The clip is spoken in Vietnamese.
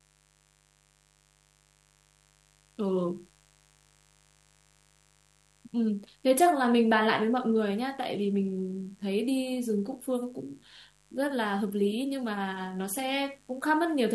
ừ. ừ thế chắc là mình bàn lại với mọi người nhá tại vì mình thấy đi rừng Cúc Phương cũng rất là hợp lý nhưng mà nó sẽ cũng khá mất nhiều